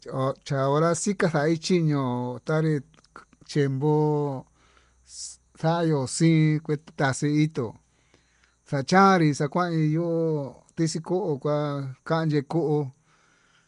xa'a ho chika xaí chiño tanré tenbo'o xaño'o xii kuita xii to'ó xachanrí xakuain yo'ó tixii ko'o ka'á kanre ko'o